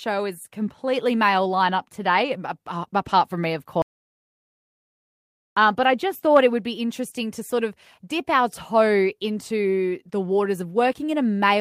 show is completely male lineup today, apart from me, of course. Uh, but I just thought it would be interesting to sort of dip our toe into the waters of working in a male